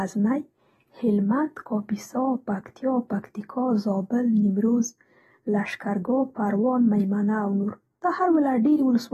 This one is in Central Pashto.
غزنی، هلمند، کاپیسا، پکتیا، پکتیکا، زابل، نیمروز، لشکرګاه، پروان، میمنه او نور. دا هر ولایت ډېرې ولسوالۍ